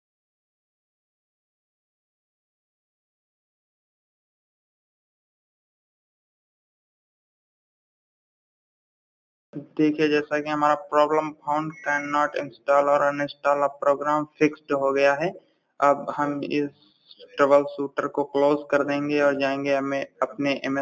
देखिए जैसा कि हमारा problem found can not install और अनइंस्टॉल अ प्रोग्राम फिक्स्ड हो गया है अब हम इस ट्रबल शूटर को क्लोज कर देंगे और जाएंगे हमें अपने एम